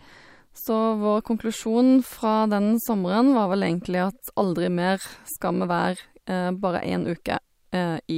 Så vår konklusjon fra den sommeren var vel egentlig at aldri mer skal vi være bare én uke